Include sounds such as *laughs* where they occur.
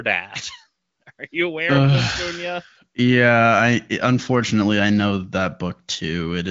Dad. *laughs* Are you aware of this, Dunya? Yeah, I unfortunately I know that book too. It